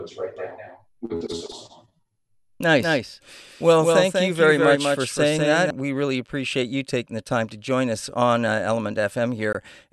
right now with the song. Nice. Well, thank you very much for saying that. We really appreciate you taking the time to join us on uh, Element FM here.